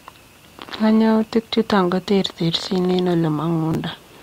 Kanyautik chutok koterterchiin eng olemangundoi.